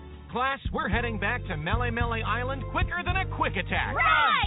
Class, we're heading back to Mele Mele Island quicker than a quick attack. Right!